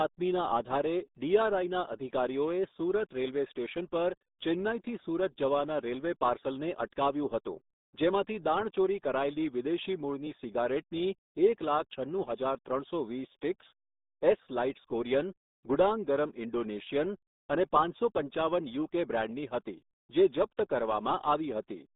બાતમીના આધારે, ડીઆરઆઈના અધિકારીઓએ સુરત રેલ્વે સ્ટેશન પર ચેન્નઈથી સુરત જવાના રેલ્વે પાર્સલને અટકાવ્યું હતું જેમાંથી દાણચોરી કરાયેલી વિદેશી મૂળની સિગારેટની એક લાખ છન્નુ હજાર ત્રણસો વીસ sticks Esse lights Korean, Gudang Garam Indonesian અને પાંચસો પંચાવન યુકે બ્રાન્ડની હતી, જે જપ્ત કરવામાં આવી હતી.